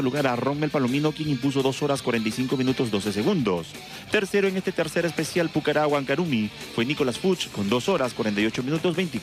lugar a Rommel Palomino, quien impuso 2 horas 45 minutos 12 segundos. Tercero en este tercer especial Pucará Huancarumi fue Nicolás Fuchs con 2 horas 48 minutos 24